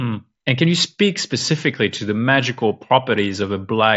Mm. And can you speak specifically to the magical properties of a black